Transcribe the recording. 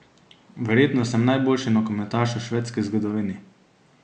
Verjetno sem najboljši nogometaš v švedski zgodovini.